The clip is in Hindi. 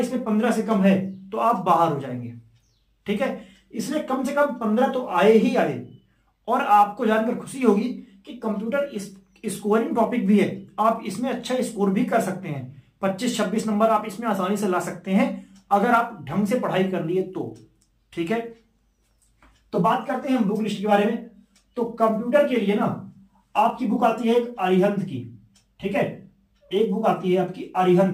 इसमें पंद्रह से कम है तो आप बाहर हो जाएंगे ठीक है इसलिए कम से कम पंद्रह तो आए ही आए और आपको जानकर खुशी होगी कि कंप्यूटर इस स्कोरिंग टॉपिक भी है आप इसमें अच्छा स्कोर भी कर सकते हैं पच्चीस छब्बीस नंबर आप इसमें आसानी से ला सकते हैं अगर आप ढंग से पढ़ाई कर लिए तो ठीक है तो बात करते हैं हम बुक लिस्ट के बारे में तो कंप्यूटर के लिए ना आपकी बुक आती है एक अरिहंत की ठीक है एक बुक आती है आपकी अरिहंत